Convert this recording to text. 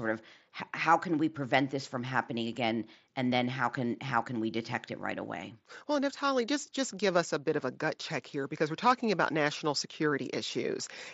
sort of how can we prevent this from happening again and then how can how can we detect it right away well and just just give us a bit of a gut check here because we're talking about national security issues